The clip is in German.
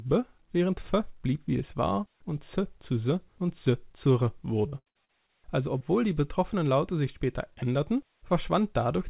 B, während F blieb wie es war und S zu S und S zu R wurde. Also obwohl die betroffenen Laute sich später änderten, verschwand dadurch